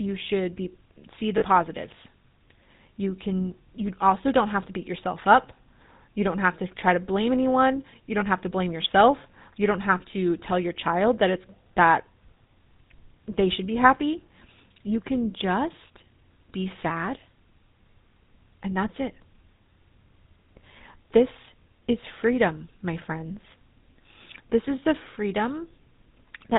you should be see the positives. You can you also don't have to beat yourself up. You don't have to try to blame anyone. You don't have to blame yourself. You don't have to tell your child that it's that they should be happy. You can just be sad. And that's it. This is freedom, my friends. This is the freedom that